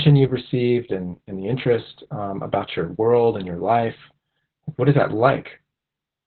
you've received and, and the interest um, about your world and your life. What is that like?